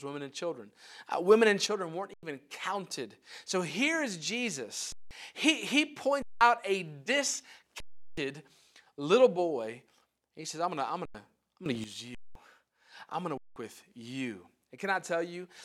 women and children. Uh, women and children weren't even counted. So here is Jesus. He, he points out a discounted little boy. He says, I'm going to I'm gonna, I'm gonna use you, I'm going to with you. And can I tell you,